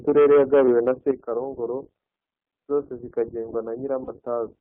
turere yagabiwe na Sekarongoro, zose zikagengwa na Nyiramataza.